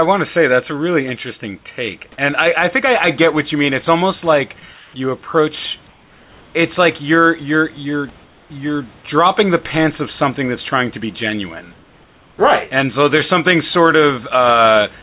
want to say that's a really interesting take, and I I think I, I get what you mean. It's almost like you approach. It's like you're you're you're you're dropping the pants of something that's trying to be genuine. Right. And so there's something sort of uh,